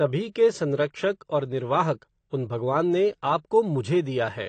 सभी के संरक्षक और निर्वाहक, उन भगवान ने आपको मुझे दिया है।